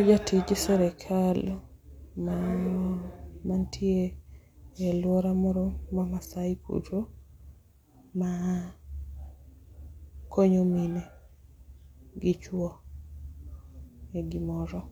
jatij sirkal ma nitie e aluora moro ma Maasai kucho ma konyo mine gi chuo e gimoro.